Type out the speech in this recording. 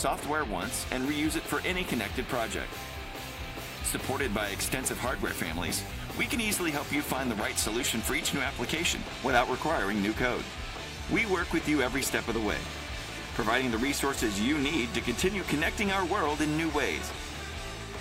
software once and reuse it for any connected project. Supported by extensive hardware families, we can easily help you find the right solution for each new application without requiring new code. We work with you every step of the way, providing the resources you need to continue connecting our world in new ways.